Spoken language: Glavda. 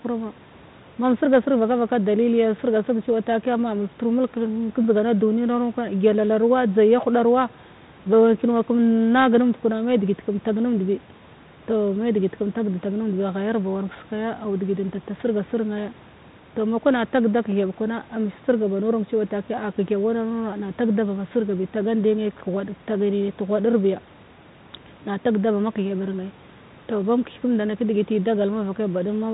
kurama mam sirga sirg vaka vaka dalilga sirga sirg cewa takiya ma multru mulg ken kanjdigana duni na a mur kwana gyakk ruwa dzagya huduruwa ba waken kam nag numnd da kuran me degi kam tag numnd bi toh me degit it numnd me oth me degit it kam tag da tag numnd biya ghayar ba wan keskaya an degit inda sirga sirg naya toh ma kwoma tagda katheb kwana am sirga ba nuram cewa takiya a ketheb wana murama na tag da na ma sirgabi tagnande nai teghuad taga ni nai teghudir biya na tag da ba ma kethebir nai toh bam kethkam da nda kadegiti dagal mavakai ba duma